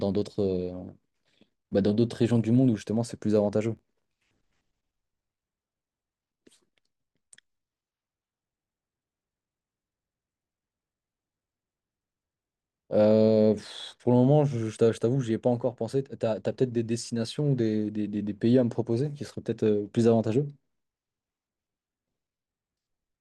dans d'autres euh, bah, dans d'autres régions du monde où justement c'est plus avantageux. Euh, pff, pour le moment, je, je t'a- je t'avoue que j'y ai pas encore pensé. T'as, t'as peut-être des destinations ou des, des, des- des pays à me proposer qui seraient peut-être euh, plus avantageux?